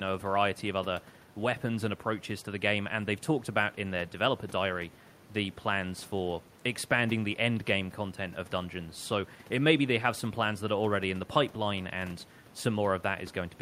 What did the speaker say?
know, a variety of other weapons and approaches to the game. And they've talked about in their developer diary the plans for expanding the end game content of dungeons. So it may be they have some plans that are already in the pipeline, and some more of that is going to